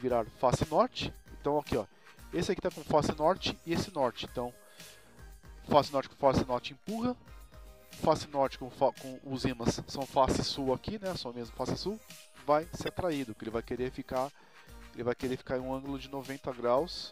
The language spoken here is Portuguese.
virar face norte. Então, aqui, ó. Esse aqui tá com face norte e esse norte. Então, face norte com face norte empurra. Face norte com, fa com os ímãs são face sul aqui, né? São mesmo face sul. Vai ser atraído, que ele vai querer ficar... Ele vai querer ficar em um ângulo de 90 graus.